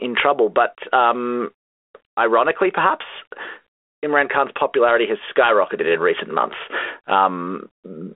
in trouble, but um, ironically, perhaps Imran Khan's popularity has skyrocketed in recent months. Um,